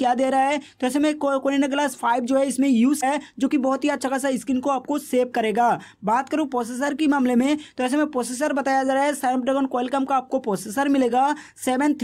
क्या दे रहा है तो ऐसे में कोरिना ग्लास फाइव जो है इसमें यूज़ है जो कि बहुत ही अच्छा खासा स्किन को आपको सेव करेगा बात करूँ प्रोसेसर के मामले में तो ऐसे में प्रोसेसर बताया जा रहा है स्नैपड्रैगन क्वालकॉम का आपको प्रोसेसर मिलेगा सेवन